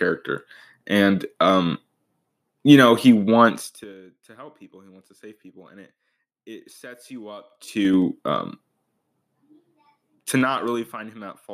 character. And um, you know, he wants to to help people, he wants to save people, and it it sets you up to um, to not really find him at fault